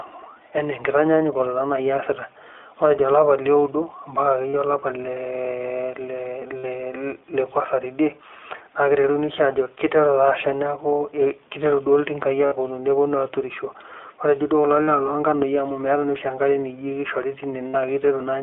matejo olapa lioudo mpaka olapa liopishana tidie kiteru iltinkai aapuonu aturisho.